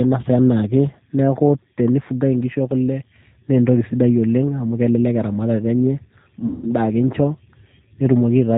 ainasa enaake. Neeku tenifugai inkishu ekule, na entoki sidai oleng' amu kesidai eramatata enye. Amu endaa ake incho, netumoki aitayu